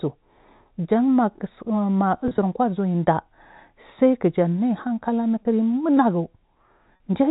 jan ma ma izirkwa bur daah sai kij amiyi hankalanukiryi munagu